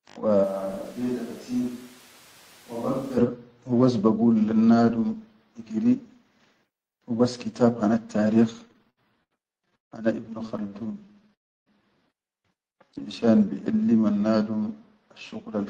wa habbeta kateer we bagdar bagul lennadum igira hubas kitab hanattarikh, hana Ibn Khaldun, finshan bi'allimannadum asshuqul